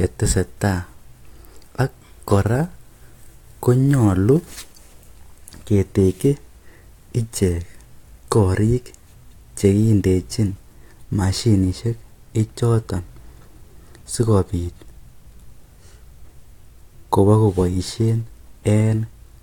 cheteseta ak kora konyolu ketekyi ichek korik chekindejin mashinishe choton sikobit kobokoboishen en